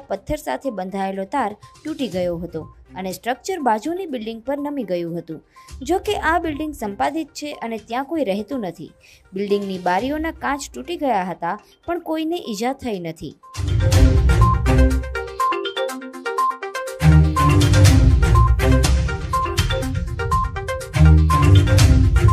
પથ્થર સાથે બંધાયેલો તાર તૂટી ગયો હતો અને સ્ટ્રક્ચર બાજુની બિલ્ડિંગ પર નમી ગયું હતું જો કે આ બિલ્ડિંગ સંપાદિત છે અને ત્યાં કોઈ રહેતું નથી બિલ્ડિંગની બારીઓના કાચ તૂટી ગયા હતા પણ કોઈને ઈજા થઈ નથી